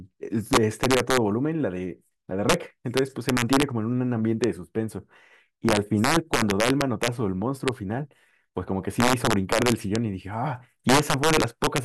es- de estéreo a todo volumen la de, la de Rec, entonces pues se mantiene como en un ambiente de suspenso. Y al final, cuando da el manotazo del monstruo final, pues como que sí me hizo brincar del sillón y dije, ah, y esa fue de las pocas